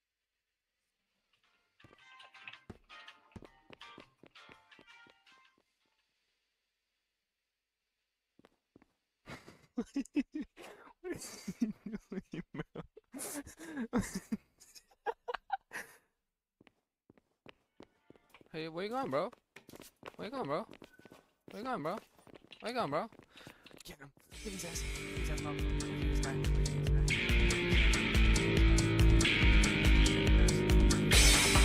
hey, where you going, bro? Where you going, bro? Where you going, bro? Where you going, bro? Get him. Get his ass. Get his ass, bro.